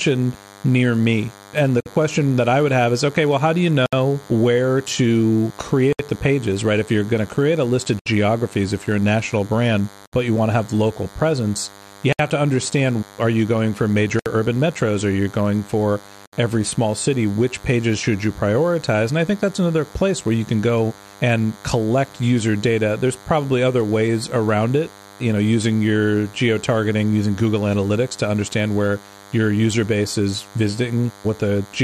mentioned near me. And the question that I would have is okay, well, how do you know where to create the pages, right? If you're going to create a list of geographies, if you're a national brand, but you want to have local presence, you have to understand are you going for major urban metros? Are you going for every small city? Which pages should you prioritize? And I think that's another place where you can go and collect user data. There's probably other ways around it you know using your geo targeting using google analytics to understand where your user base is visiting what the geo